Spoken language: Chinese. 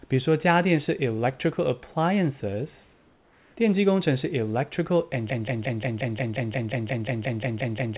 比如说，家电是 electrical appliances，电机工程是 electrical